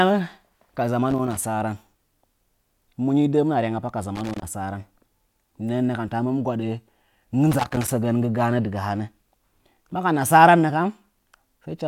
ka zamunuwo nasaran. Mu nii dəə hɨmɨna ryangapa ka zamanuwo nasasran? Nə'ənna kam ta hɨmə mɨ gwaɗə nggɨ nzakɨn səgən ka hanə dɨga hanə. Maka nasaran nə kam, hɨcha